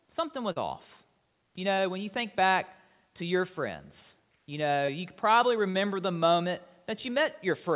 something was off. You know, when you think back to your friends, you know, you probably remember the moment that you met your